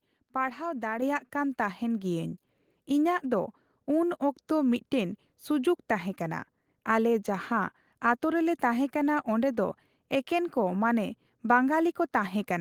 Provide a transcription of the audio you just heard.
ᱯᱟᱲᱦᱟᱣ ᱫᱟᱲᱮᱜ ᱠᱟᱱ ᱛᱟᱦᱮᱱ ᱜᱤᱭᱟᱹᱧ᱾ ᱤᱧᱟᱹᱜ ᱫᱚ ᱩᱱ ᱚᱠᱛᱚ ᱢᱤᱫᱴᱟᱝ ᱥᱩᱡᱩᱠ ᱛᱟᱦᱮᱸᱠᱟᱱᱟ᱾ ᱟᱞᱮ ᱡᱟᱦᱟᱸ ᱟᱛᱳ ᱨᱮᱞᱮ ᱛᱟᱦᱮᱸᱠᱟᱱᱟ ᱚᱸᱰᱮ ᱫᱚ ᱮᱠᱮᱱ ᱠᱚ ᱢᱟᱱᱮ ᱵᱟᱝᱜᱟᱞᱤ ᱠᱚ ᱛᱟᱦᱮᱸ ᱠᱟᱱᱟ᱾